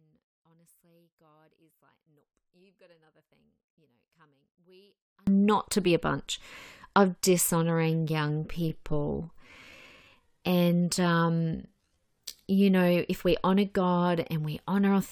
honestly, God is like, nope, you've got another thing, you know, coming. We are not to be a bunch of dishonoring young people. And, um, you know, if we honor God and we honor